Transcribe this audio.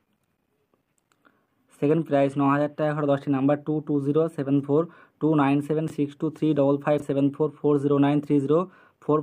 second prize ন হাজার টাকা এখন দশটি number two two zero seven four two nine seven six two three double five seven four four zero nine three zero four